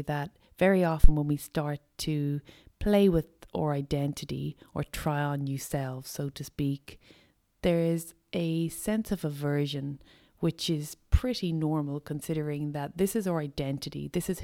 that very often when we start to play with our identity or try on new selves, so to speak, there is a sense of aversion which is pretty normal considering that this is our identity, this is